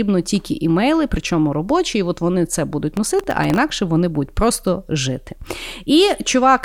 тільки імейли, причому робочі, і от вони це будуть носити, а інакше вони будуть просто жити. І чувак